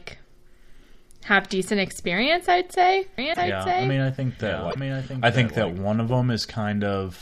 have decent experience, I'd say. Yeah. I mean, I think that like I think that one of them is kind of